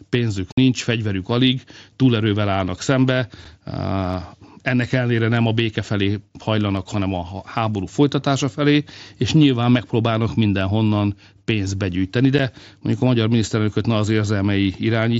pénzük nincs, fegyverük alig, túlerővel állnak szembe, ennek ellenére nem a béke felé hajlanak, hanem a háború folytatása felé, és nyilván megpróbálnak mindenhonnan pénzt begyűjteni, de mondjuk a magyar miniszterelnököt ne az érzelmei irányítsák,